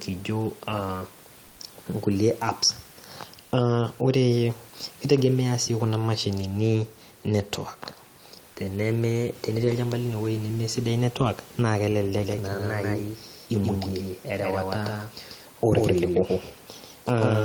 nikijo a nkulie apps aa ore kitegemea si kuna kulie mashinini network teneti ewoi nemesida network na kelelek naa nai imutie erewata orkiliku